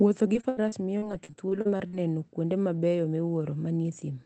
Wuotho gi Faras miyo ng'ato thuolo mar neno kuonde mabeyo miwuoro manie thim.